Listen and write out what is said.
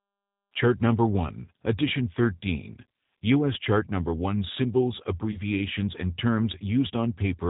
Chart number 1, edition 13. U.S. Chart number 1 Symbols, Abbreviations, and Terms Used on Paper